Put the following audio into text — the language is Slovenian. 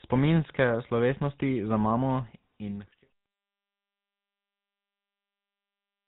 Spominske slovesnosti za mamo in hčerko so se udeležili številni zvezdniki.